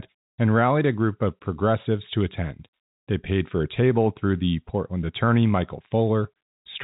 and rallied a group of progressives to attend. They paid for a table through the Portland attorney, Michael Fuller. Street